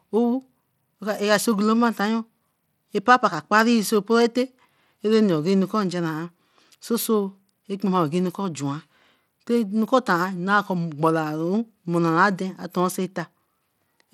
owo sai ogoloma ntayo papa ka kpari ate anuko ngenara so so e kpeme ojine kor nuan anuko tor an nah kor gboranru, morarande a tonse eta.